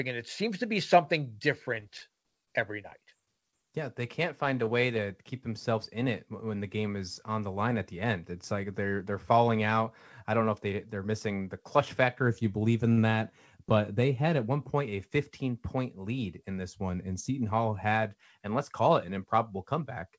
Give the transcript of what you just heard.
and it seems to be something different every night. Yeah, they can't find a way to keep themselves in it when the game is on the line at the end. It's like they're they're falling out. I don't know if they they're missing the clutch factor if you believe in that, but they had at one point a 15 point lead in this one and Seton Hall had and let's call it an improbable comeback.